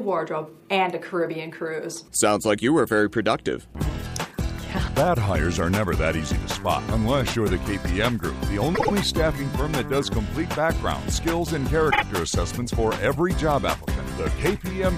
wardrobe and a Caribbean cruise. Sounds like you were very productive. Bad hires are never that easy to spot unless you're the KPM Group, the only staffing firm that does complete background, skills, and character assessments for every job applicant. The KPM